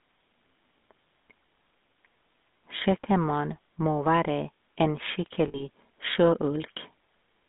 - Sjettemann må være en skikkelig sjøulk.